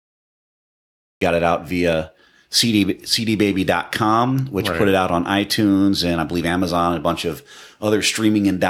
got it out via CD, cdbaby.com, which right. put it out on iTunes and I believe Amazon and a bunch of other streaming and